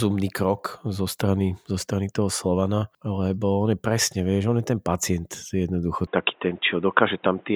rozumný krok zo strany, zo strany toho Slovana, lebo on je presne, vieš, on je ten pacient jednoducho taký ten, čo dokáže tam